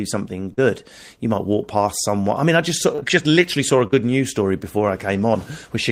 something good. You might walk past someone. I mean, I just saw, just literally saw a good news story before I came on, where